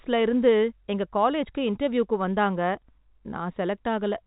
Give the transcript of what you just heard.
இருந்து எங்க காலேஜுக்கு இன்டர்வியூக்கு வந்தாங்க நான் செலக்ட் ஆகல.